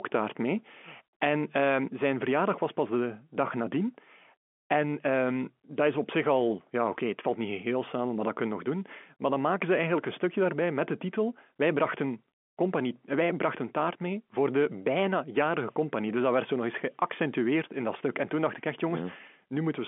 taart mee. En ehm, zijn verjaardag was pas de dag nadien. En ehm, dat is op zich al, ja oké, het valt niet heel samen, maar dat kunnen we nog doen. Maar dan maken ze eigenlijk een stukje daarbij met de titel Wij brachten, Company, wij brachten taart mee voor de bijna jarige Company. Dus dat werd zo nog eens geaccentueerd in dat stuk. En toen dacht ik echt, jongens, nu moeten we